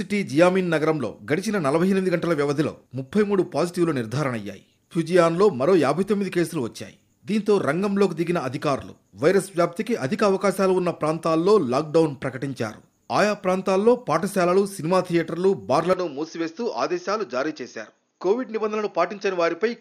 city జియామిన్ నగరంలో గడిచిన నలభై ఎనిమిది గంటల వ్యవధిలో ముప్పై మూడు పాజిటివ్లు నిర్ధారణ అయ్యాయి ఫ్యూజియాన్లో మరో యాభై తొమ్మిది కేసులు వచ్చాయి దీంతో రంగంలోకి దిగిన అధికారులు వైరస్ వ్యాప్తికి అధిక అవకాశాలు ఉన్న ప్రాంతాల్లో లాక్డౌన్ ప్రకటించారు ఆయా ప్రాంతాల్లో పాఠశాలలు సినిమా థియేటర్లు బార్లను మూసివేస్తూ ఆదేశాలు జారీ చేశారు కోవిడ్ నిబంధనలు పాటించని వారిపై